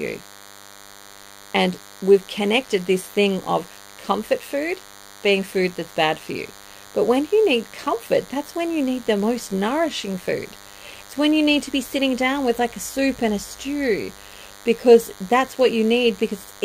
you. And we've connected this thing of comfort food being food that's bad for you. But when you need comfort, that's when you need the most nourishing food. It's when you need to be sitting down with like a soup and a stew because that's what you need because it's